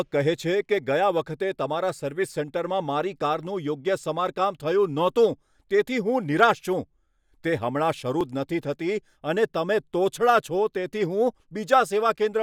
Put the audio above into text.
કહે છે કે, છેલ્લી વખત તમારા સર્વિસ સેન્ટરમાં મારી કારનું યોગ્ય સમારકામ થયું નહોતું તેથી હું નિરાશ છું, તે હમણાં શરુ જ નથી થતી અને તમે તોછડા છો, તેથી હું બીજા સેવા કેન્દ્રમાં